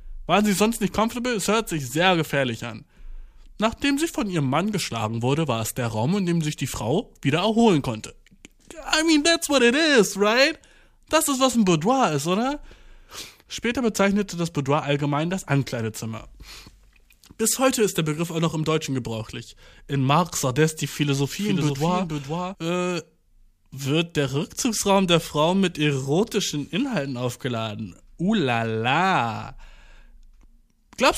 Waren sie sonst nicht comfortable? Es hört sich sehr gefährlich an. Nachdem sie von ihrem Mann geschlagen wurde, war es der Raum, in dem sich die Frau wieder erholen konnte. I mean, that's what it is, right? Das ist, was ein Boudoir ist, oder? Später bezeichnete das Boudoir allgemein das Ankleidezimmer. Bis heute ist der Begriff auch noch im Deutschen gebrauchlich. In Marx Sardes die Philosophie im Boudoir äh, wird der Rückzugsraum der Frau mit erotischen Inhalten aufgeladen. Ulala. Glaubst